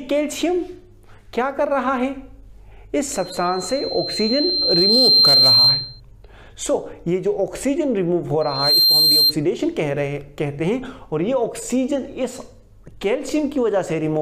calcium क्या कर रहा है इस सबसान से ऑक्सीजन रिमूव कर रहा है सो so, ये जो ऑक्सीजन रिमूव हो रहा है इसको हम डीऑक्सीडेशन कह रहे कहते हैं और ये ऑक्सीजन इस कैल्शियम की वजह से रिमूव